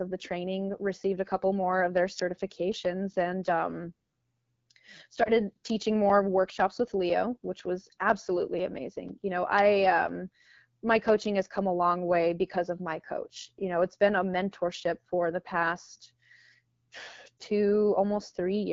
of the training. Received a couple more of their certifications, and um, started teaching more of workshops with Leo, which was absolutely amazing. You know, I um, my coaching has come a long way because of my coach. You know, it's been a mentorship for the past two almost three